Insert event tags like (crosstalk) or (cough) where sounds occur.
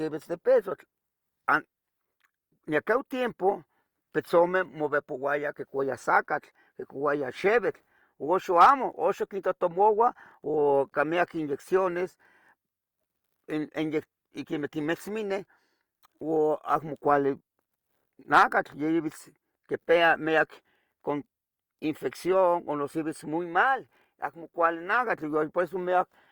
iuitz de petzontl. (hesitation) En quel tiempo petzomeh movehpouayah quicuayah sacatl quicuayah xevetl uxon amo uxan quintohtomauah ica miyic inyecciones, quinmetzmineh uo acmo cuale nacatl ya yavitz quipia miyac infección noso ivitz muy mal acmo cuali nacatl por eso miyac